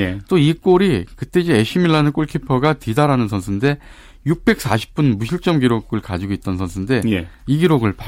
예. 또 이 골이 그때 이제 에시밀란는 골키퍼가 디다라는 선수인데 640분 무실점 기록을 가지고 있던 선수인데 예. 이 기록을 바로